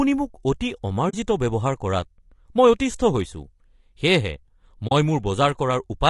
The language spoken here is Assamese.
মোক অতি অমাৰ্জিত ব্যৱহাৰ কৰাত মই অতিষ্ঠ হৈছোঁ, সেয়েহে মই মোৰ বজাৰ কৰাৰ